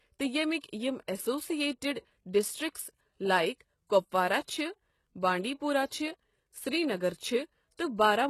تہٕ ییٚمِکۍ یِم اٮ۪سوسیٹِڈ ڈِسٹرٛکِس لایک کۄپوارہ چھِ بانڈی پورہ چھِ سرینگر چھِ تہٕ بارہمولہ